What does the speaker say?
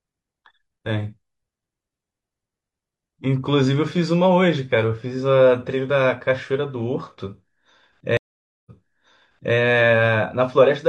tem. Inclusive eu fiz uma hoje, cara. Eu fiz a trilha da Cachoeira do Horto, é, na Floresta